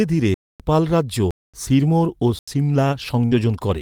ধীরে নেপাল রাজ্য সিরমোর ও সিমলা সংযোজন করে।